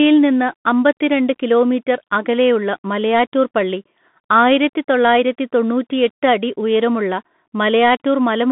നിന്ന് അമ്പത്തിരണ്ട് ​​കിലോമീറ്റർ അകലെയുള്ള മലയാറ്റൂർ പള്ളി ആയിരത്തിതൊള്ളായിരത്തിതൊണ്ണൂറ്റി എട്ട് അടി ഉയരമുള്ള മലയാറ്റൂർ